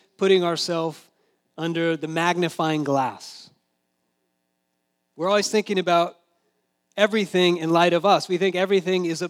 putting ourselves under the magnifying glass. We're always thinking about everything in light of us. We think everything is